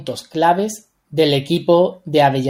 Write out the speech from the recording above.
claves del equipo de